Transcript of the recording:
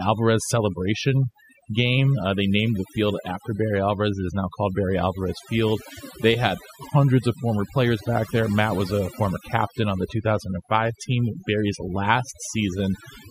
Alvarez celebration game. Uh, they named the field after Barry Alvarez. It is now called Barry Alvarez Field. They had hundreds of former players back there. Matt was a former captain on the 2005 team, Barry's last season.